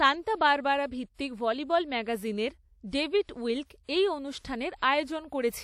Santa Barbara ভিত্তিক volleyball ম্যাগাজিনের David Wilk এই অনুষ্ঠানের আয়োজন করেছিলেন।